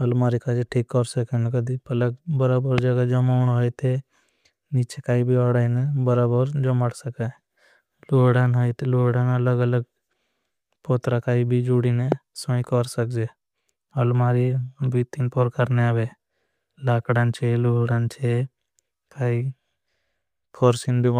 काई थिक कर सकें पहला बराबर जग़ा। जमाओन है थे नीच काई भी ओड़ा है ना बराबर जमाड़ सकें। है थे लोहड़ान अलग अलग पोत्रा काई। भी जूड़ी ना समय कर सकें दुई तीन प्रकार ने आवे लकदान। छे लोहड़ान छे